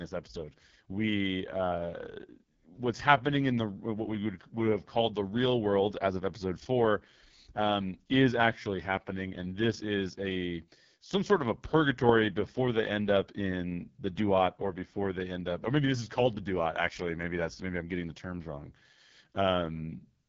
this episode. We uh, what's happening in the what we would would have called the real world as of episode four um, is actually happening, and this is a some sort of a purgatory before they end up in the duat, or before they end up, or maybe this is called the duat. Actually, maybe that's maybe I'm getting the terms wrong. Um,